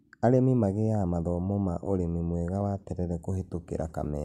Arĩmi magĩaga mathomo ma ũrĩmi mwega wa terere kũhĩtũkĩra kameme